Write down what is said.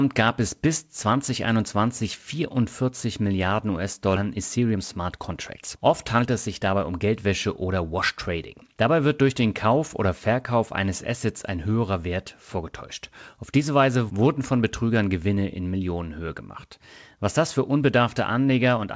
gab es bis 2021 44 Milliarden US-Dollar an Ethereum Smart Contracts. Oft handelt es sich dabei um Geldwäsche oder Wash Trading. Dabei wird durch den Kauf oder Verkauf eines Assets ein höherer Wert vorgetäuscht. Auf diese Weise wurden von Betrügern Gewinne in Millionenhöhe gemacht. Was das für unbedarfte Anleger und